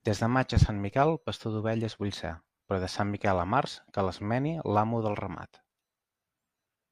Des de maig a Sant Miquel, pastor d'ovelles vull ser; però de Sant Miquel a març, que les meni l'amo del ramat.